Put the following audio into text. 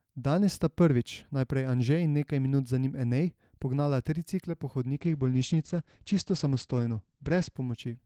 Danes sta prvič, najprej Anže in nekaj minut za njim Enej, pognala tricikle po hodnikih bolnišnice čisto samostojno, brez pomoči.